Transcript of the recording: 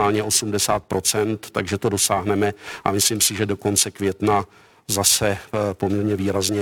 80%, takže to dosáhneme a myslím si, že do konce května zase eh, poměrně výrazně